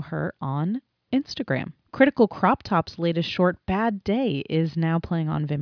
her on Instagram. Critical Crop Top's latest short, Bad Day, is now playing on